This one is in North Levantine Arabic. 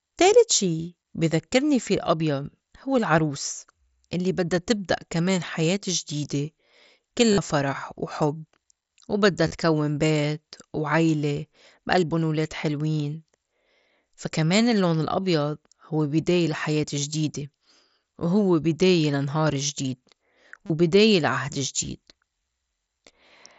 تالت شي بيذكّرني في الأبيض هوّ العروس الّي بدّا تبدأ كمان حياة جديدة كِلّا فَرَح وحُب وبدّا تكوّن بيت وعيلة بألبُن ولاد حلوين، فا كمان اللّون الأبيض هوّ بِداية لحياة جديدة، وهوّ بِداية لنهار جديد وبِداية لعهد جديد،